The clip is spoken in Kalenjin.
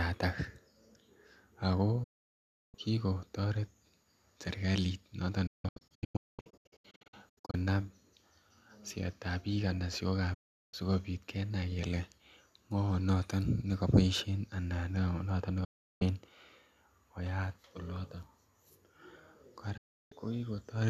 koyatak ako kikotoret serkalit noton nebo emoni konam sietab biik ana siokab sikopit kenae kelee ngo noton me koboishen anan ngo noton ne koboishen koyat olotok. Koraa ko